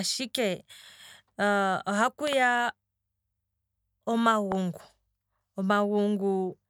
ashike ohaku oha kuya omagungu, omagungu